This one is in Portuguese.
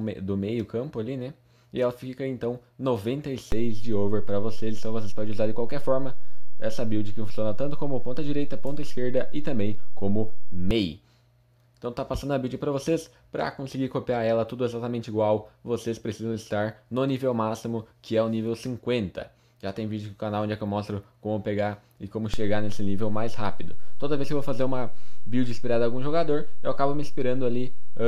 do meio campo ali, né? E ela fica então 96 de over para vocês, então vocês podem usar de qualquer forma essa build que funciona tanto como ponta direita, ponta esquerda e também como MEI. Então tá passando a build para vocês, para conseguir copiar ela tudo exatamente igual, vocês precisam estar no nível máximo, que é o nível 50. Já tem vídeo no canal onde é que eu mostro como pegar e como chegar nesse nível mais rápido. Toda vez que eu vou fazer uma build inspirada em algum jogador, eu acabo me inspirando ali